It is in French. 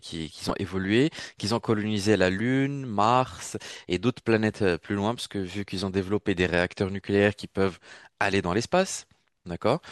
qu'ils- qu'ils ont évolué, qu'ils ont colonisé la Lune, Mars et d'autres planètes euh, plus loin, parce que vu qu'ils ont développé des réacteurs nucléaires qui peuvent aller dans l'espace. D'accord?